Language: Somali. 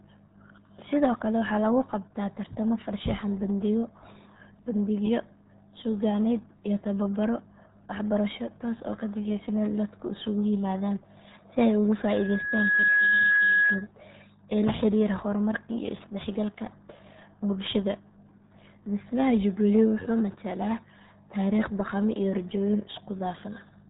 sidoo kale waxaa lagu qabtaa tartamo farshaxan bandhigyo suugaaneed iyo tababaro waxbarasho taas oo ka dhigaysa meel dadku isugu yimaadaan si ay uga faa’iideystaan fursadaha kala duwan ee la xiriira horumarka iyo isdhexgalka bulshada dhismaha jubilee wuxuu matalaa taariikh dhaqamo iyo rajooyin isku dhafan.